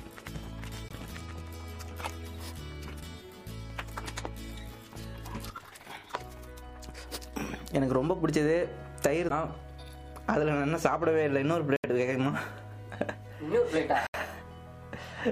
ரொம்ப பிடிச்சது தயிர் தான் அதில் நான் என்ன சாப்பிடவே இல்லை இன்னொரு பிளேட் கேட்குமா இன்னொரு பிளேட்டா